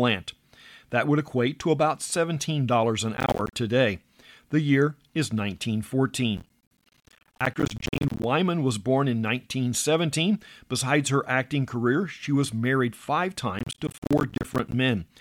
plant. That would equate to about $17 an hour today. The year is 1914. Actress Jane Wyman was born in 1917. Besides her acting career, she was married five times to four different men,